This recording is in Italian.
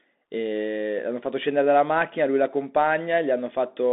eh, l'hanno fatto scendere dalla macchina, lui la compagna, gli hanno fatto,